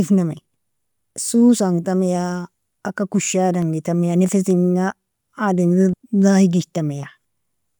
nadifnamie, suss'ang'temea, agkka kushad'ang'teme, nefesinga adamri daigijtamea.